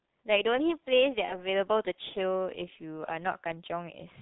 like the only place that available to chill if you are not kan-chiong is